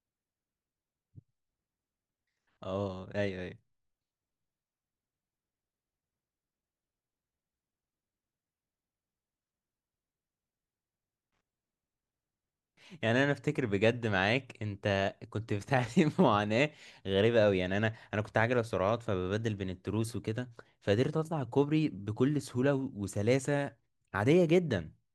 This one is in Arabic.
اه ايوه ايوه يعني انا افتكر بجد معاك انت كنت بتعاني معاناه غريبه قوي يعني انا انا كنت عاجله سرعات فببدل بين التروس وكده فقدرت اطلع الكوبري بكل سهوله و- وسلاسه عاديه جدا